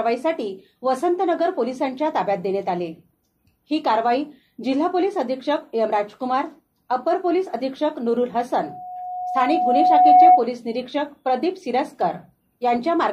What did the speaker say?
कारवाईसाठी वसंतनगर पोलिसांच्या ताब्यात देण्यात आले ही कारवाई जिल्हा पोलीस अधीक्षक एम राजकुमार अपर पोलीस अधीक्षक नुरुल हसन स्थानिक गुन्हे शाखेचे पोलीस निरीक्षक प्रदीप सिरस्कर यांच्या